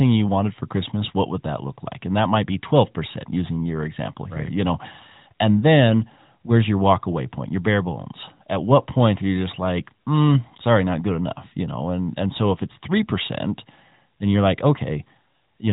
you wanted for Christmas, what would that look like? And that might be 12% using your example here, right. you know. And then where's your walk away point, your bare bones? At what point are you just like, mm, sorry, not good enough, you know? And and so if it's 3%, then you're like, okay, you